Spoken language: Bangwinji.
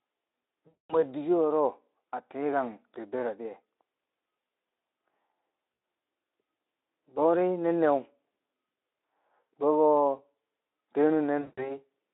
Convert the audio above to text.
mwer dike wro a tikangbo dor berotye. bori nenneu bo bo tini nennedi,